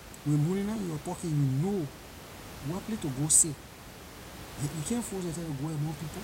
when money nah in yor pocket you know wherplay to go sit you cant force yor seh to go among people